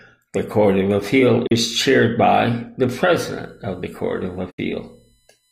The Court of Appeal is chaired by the President of the Court of Appeal.